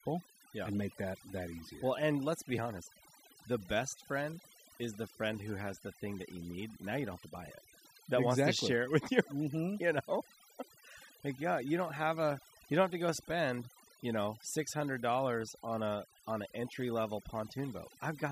people. Yeah. and make that that easier. Well, and let's be honest, the best friend is the friend who has the thing that you need. Now you don't have to buy it that exactly. wants to share it with you. Mm-hmm. You know, like, yeah, you don't have a, you don't have to go spend, you know, six hundred dollars on a on an entry level pontoon boat. I've got